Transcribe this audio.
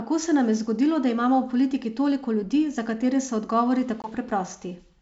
Kako se nam je zgodilo, da imamo v politiki toliko ljudi, za katere so odgovori tako preprosti?